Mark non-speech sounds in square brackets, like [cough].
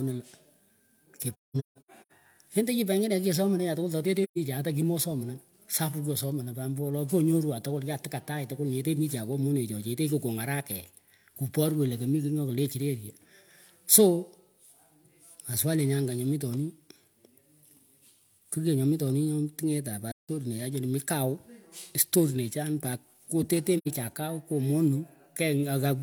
lah kepkonah lah endechi pengineh kikesomanacha tkwul toteh michah atah kimasomenah supuh kyosomana pat mbo wolo kyonyorwah tkwull kyatikah tag tkwull nyetteh michah ngo monechoh chetteh kikungarekech kupor weh lah kemi kigh nyo kaleh chiregah so maswali nye angah nyoh mitonih kigh yeh nyo mitonih nyon tingetan pat storinech chinah mih kawh historihechan pat kuteteh michah kawh ngo moning keyh [hesitation] agha